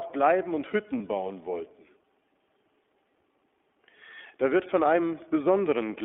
bleiben und Hütten bauen wollten. Da wird von einem besonderen